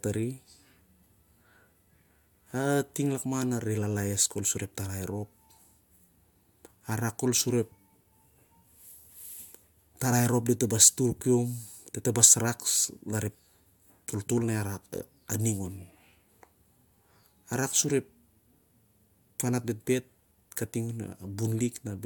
tari. Iau ting lakman areh lalaes sur ep tarai rop arak khol sur dit el bas turkiom, dato basel rak onep toltol na ia ningon. Aral siur ep fanat betbet kating on kai bun liklik.